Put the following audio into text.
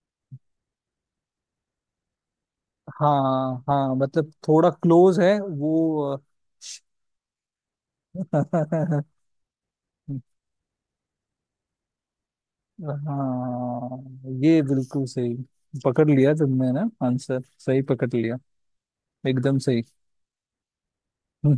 हाँ हाँ मतलब थोड़ा क्लोज है वो अ, हाँ ये बिल्कुल सही पकड़ लिया तुमने ना आंसर सही पकड़ लिया एकदम सही